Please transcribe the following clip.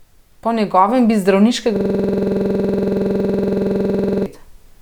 Po njegovem bi z zdravniškega let.